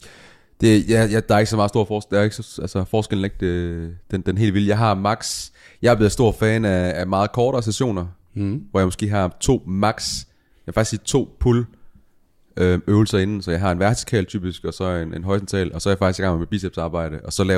Det, ja, ja, der er ikke så meget stor forskel. Der er ikke så, altså, forskellen er ikke det, øh, den, den helt vilde. Jeg har max... Jeg er blevet stor fan af, af meget kortere sessioner, mm. hvor jeg måske har to max... Jeg faktisk sige to pull øh, øvelser inden, så jeg har en vertikal typisk, og så en, en horisontal, og så er jeg faktisk i gang med bicepsarbejde, og så laver